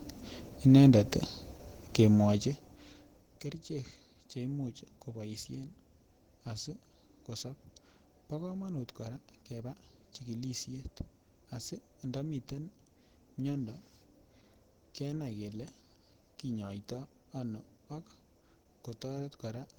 inendet kemwochi kerichek che imuch koboisien asikosop. Bo kamanut keba chikilisiet asindamiten miondo kenai kele kinyoitoi ano ak kotoret kora